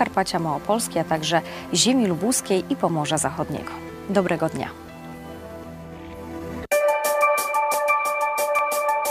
Podkarpacia Małopolski, a także ziemi lubuskiej i Pomorza Zachodniego. Dobrego dnia.